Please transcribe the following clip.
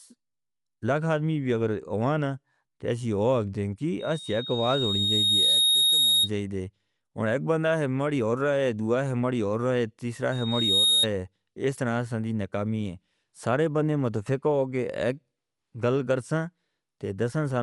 لاکھ آدمی بھی اگر اوہاں ہیں تو ہم ایک دن کی اس ایک آواز ہونی چاہی دی ایک سسٹم ہونا چاہی دی ایک بندہ ہے ہماری اور رہا ہے دعا ہے ہماری اور رہا ہے تیسرا ہے ہماری اور رہا ہے۔ اس طرح سندھی نکامی ہیں سارے بندے متفق ہو گئے ایک گل کرساں تے دسن